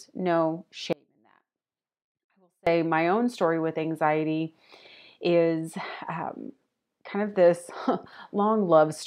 no shame say my own story with anxiety is um, kind of this long love